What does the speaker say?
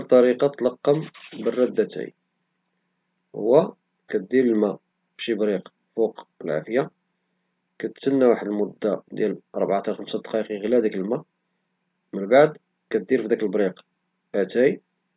طريقة تلقم براد د أتاي، كدير الماء فشي بريق فوق العافية كتستنا واحد المدة ديال ربعة حتى لخمسة دقايق باش يغلي ديك الماء من بعد كدير فداك البريق أتاي